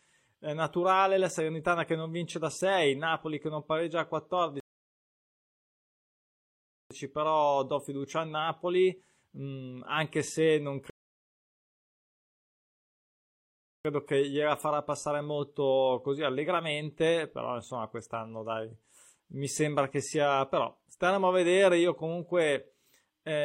naturale, la Serenitana che non vince da 6, Napoli che non pareggia a 14, però do fiducia a Napoli, mh, mm, anche se non credo che gliela farà passare molto così allegramente, però insomma quest'anno dai, mi sembra che sia... però staremo a vedere, io comunque...